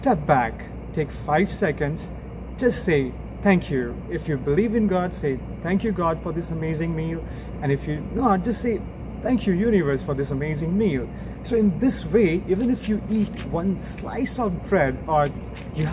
step back, take five seconds, just say thank you. If you believe in God, say thank you, God, for this amazing meal. And if you not, just say thank you, universe, for this amazing meal. So in this way, even if you eat one slice of bread or you